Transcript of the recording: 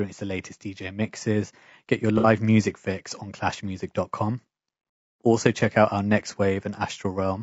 the latest DJ mixes, get your live music fix on clashmusic.com. Also, check out our Next Wave and Astral Realm